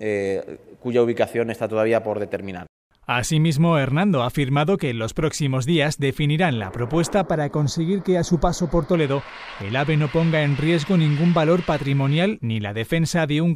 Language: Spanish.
eh, cuya ubicación está todavía por determinar. Asimismo, Hernando ha afirmado que en los próximos días definirán la propuesta para conseguir que a su paso por Toledo el AVE no ponga en riesgo ningún valor patrimonial ni la defensa de un